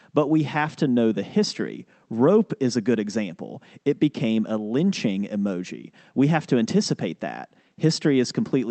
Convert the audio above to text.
but we have to know the history. Rope is a good example. It became a lynching emoji. We have to anticipate that history is completely